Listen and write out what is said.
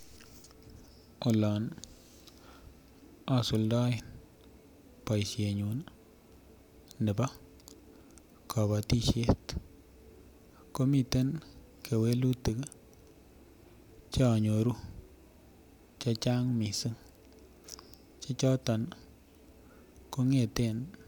Olon osuldoen boishenyun nebo kobotishet komite kewelutik chonyoru chechang missing' chechoton kongeten